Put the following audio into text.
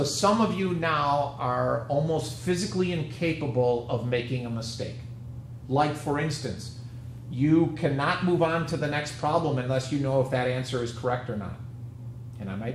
some of you now are almost physically incapable of making a mistake. Like, for instance, you cannot move on to the next problem unless you know if that answer is correct or not. And I might